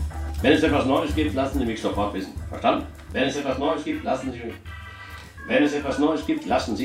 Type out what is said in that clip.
Wenn es etwas Neues gibt, lassen Sie mich sofort wissen. Verstanden? Wenn es etwas Neues gibt, lassen Sie mich... Wenn es etwas Neues gibt, lassen Sie